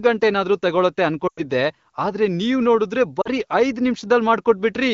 ಒಂದ್ಗಂಟೆನಾದ್ರೂ ತಗೊಳತ್ತೆ ಅನ್ಕೊಂಡಿದ್ದೆ. ಆದ್ರೆ ನೀವ್ ನೋಡುದ್ರೆ ಬರೀ ಐದ್ ನಿಮಿಷ್ದಲ್ ಮಾಡ್ಕೊಟ್ಬಿಟ್ರಿ!